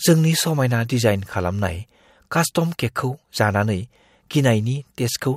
जोंनि समायना डिजाइन खालामनाय कास्टम केकखौ जानानै गिनायनि टेस्टखौ